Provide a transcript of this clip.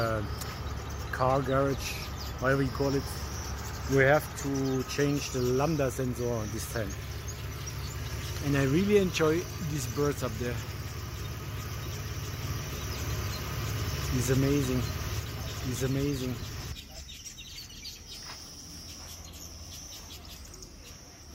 uh, car garage whatever you call it we have to change the lambda sensor this time and I really enjoy these birds up there it's amazing